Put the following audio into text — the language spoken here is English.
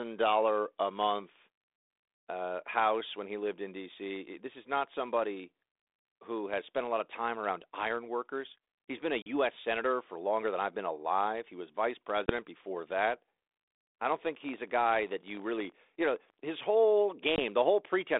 dollar a month uh, house when he lived in D.C. This is not somebody who has spent a lot of time around iron workers. He's been a U.S. senator for longer than I've been alive. He was vice president before that. I don't think he's a guy that you really, you know, his whole game, the whole pretense